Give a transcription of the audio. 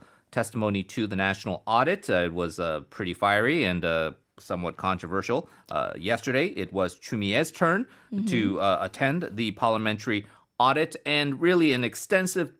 testimony to the national audit. Uh, it was uh, pretty fiery and uh, somewhat controversial. Uh, yesterday, it was Choo Mi-ae's turn mm-hmm. to uh, attend the parliamentary audit and really an extensive